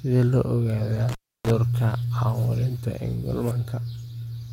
Sidee lagu ogaadaa cudurka Camuratika Engelmannka?